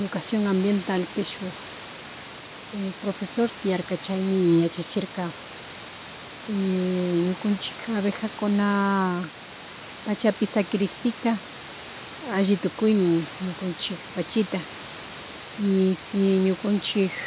educacion ambientalpish shuk profesor tiarka chaymi yachachirka ñukanchik abejakuna pachapi sakirikpika alli tukuymun ñucunchik pachita y si ñukunchik